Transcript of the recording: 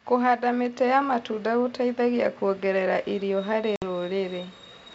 Kũhanda mĩtĩ ya matunda gũteithagia kuongerera irio harĩ rũrĩrĩ